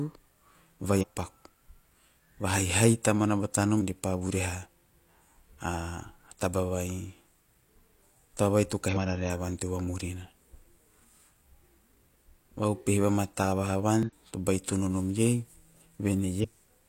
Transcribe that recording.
paku haihai tamuan batanom ean re pa vuriha a taba - taba vai to kahi mararae uvan teo vamurina. Va upehe vamata vaha van to baitanom ei vene